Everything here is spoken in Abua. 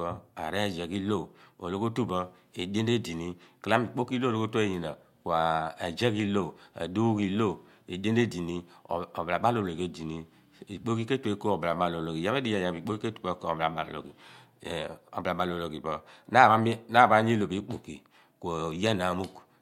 a reezegh ilo oyupho, edien edini otupho, aduugh ilo otupho. Ikpokibketue eko ophaalabaạl olooghi. Loor eşi di, na a pham ikpoki phọ ku oye ana amuugh